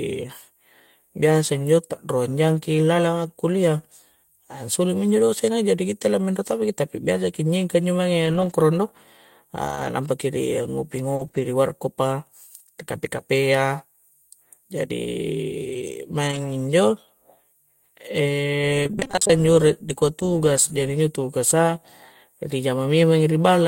biasa injo' ta' ruang jang'ki lalang ngakullia', ansulu' mi injo dosenga' jadi kitte laminro to' meki, tapi biasa ki nyengka injo' mange' a' nongkrong do' a' lampaki di angopi-ngopi ri warkop'a, ri' kape'-kape' ya jadi maeng injo' e' biasa injo' re' dikua' tugas jadi injo' tugas'a dijamang memang ri' balla